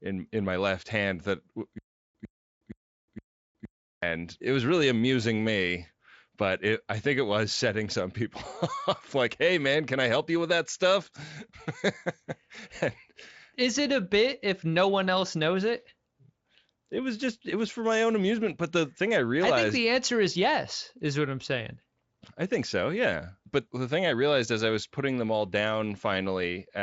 in in my left hand that you and it was really amusing me. But it, I think it was setting some people off, like, "Hey, man, can I help you with that stuff?" and, is it a bit if no one else knows it? It was just it was for my own amusement, but the thing I realized I think the answer is yes, is what I'm saying. I think so, yeah. But the thing I realized as I was putting them all down finally uh,